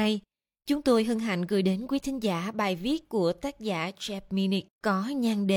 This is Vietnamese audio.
nay, chúng tôi hân hạnh gửi đến quý thính giả bài viết của tác giả Jeff Minnick có nhan